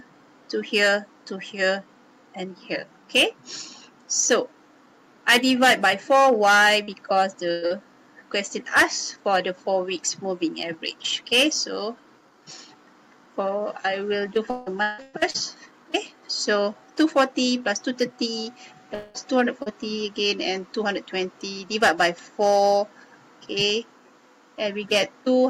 to here to here and here okay so i divide by four why because the question asks for the four weeks moving average okay so for i will do for the monday first okay so 240 plus 230 plus 240 again and 220 divided by 4 okay and we get